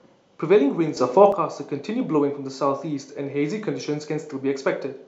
prevailing winds are forecast to continue blowing from the Southeast and hazy conditions can still be expected